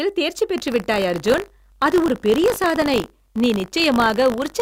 தேர்ச்சி பெற்று விட்டாய், அர்ஜூன்! அது ஒரு பெரிய சாதனை, நீ நிச்சயமாக